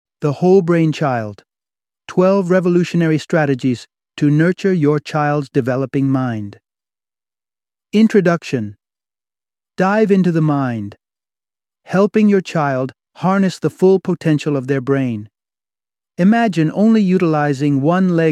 The Whole Brain Child 12 Revolutionary Strategies to Nurture Your Child's Developing Mind. Introduction Dive into the mind, helping your child harness the full potential of their brain. Imagine only utilizing one leg